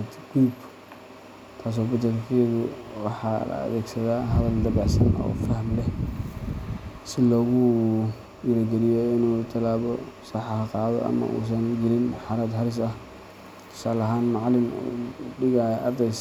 xadgudub, taas beddelkeeda waxa la adeegsadaa hadal dabacsan oo faham leh, si loogu dhiirrigeliyo inuu tallaabo sax ah qaado ama uusan gelin xaalad halis ah. Tusaale ahaan, macallin u digaya arday